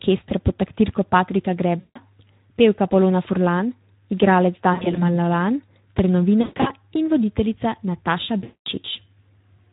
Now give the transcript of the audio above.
orkester pod taktirko Patrika Grebla, pevka Polona Furlan, igralec Danijel Malalan ter novinarka in voditeljica Nataša Benčič.